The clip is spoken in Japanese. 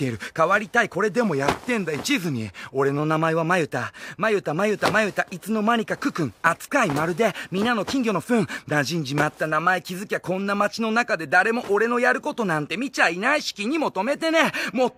いる変わりたいこれでもやってんだ一途に俺の名前はまゆたまゆたまゆたまゆたいつの間にかククン扱いまるで皆の金魚の糞馴染んじまった名前気づきゃこんな街の中で誰も俺のやることなんて見ちゃいないし気にも留めてねもっ